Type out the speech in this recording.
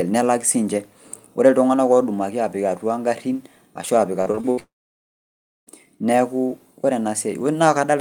nelaki siinche. Ore iltung'ana odumaki apik atua ingarrin ashu apik atua ilbokisi neakuu ore enasiai, na kadolta